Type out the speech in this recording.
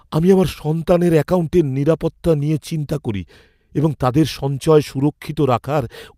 আমি আমার সন্তানের অ্যাকাউন্টের নিরাপত্তা নিয়ে চিন্তা করি এবং তাদের সঞ্চয় সুরক্ষিত রাখার